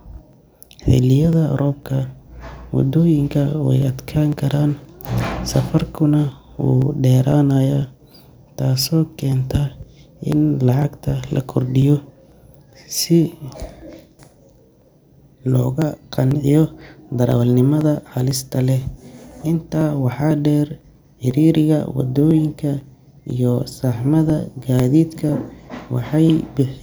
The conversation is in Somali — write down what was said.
Xilliyada roobka, wadooyinku way adkaan karaan, safarkuna wuu dheeraanayaa, taasoo keenta in lacagta la kordhiyo si loogu qanciyo darawalnimada halista leh. Intaa waxaa dheer, ciriiriga wadooyinka iyo saxmadda gaadiidka waxay